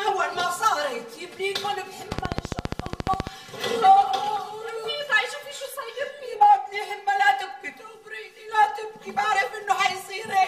اول ما صارت يبني كون بحمى ان شاء الله امي تعي شوفي شو صاير لي ما ابني حمى لا تبكي توبريني لا تبكي بعرف انه حيصير هيك